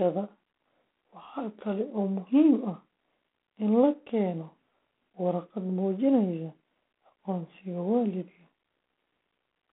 Waxaa kale oo muhiim ah in la keeno warqad muujinaysa aqoonsiga waalidka,